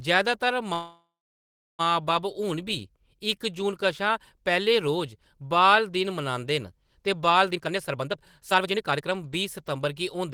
जैदातर मां-बब्ब हून बी इक जून कशा पैह्‌ले रोज बाल दिन मनांदे न, ते बाल दिन कन्नै सरबंधत सार्वजनक कार्यक्रम बीह् सितंबर गी होंदे